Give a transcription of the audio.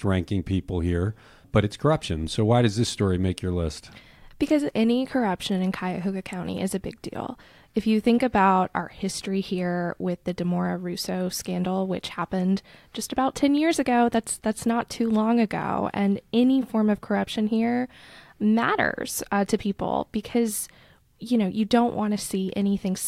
ranking people here, but it's corruption. So why does this story make your list? Because any corruption in Cuyahoga County is a big deal. If you think about our history here with the Dimora Russo scandal, which happened just about 10 years ago, that's that's not too long ago, and any form of corruption here matters uh, to people because you know you don't want to see anything